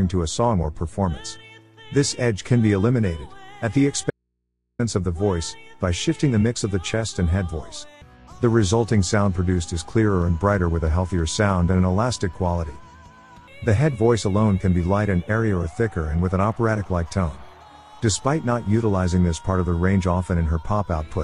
to a song or performance. This edge can be eliminated, at the expense resonance of the voice, by shifting the mix of the chest and head voice. The resulting sound produced is clearer and brighter with a healthier sound and an elastic quality. The head voice alone can be light and airy or thicker and with an operatic-like tone. Despite not utilizing this part of the range often in her pop output,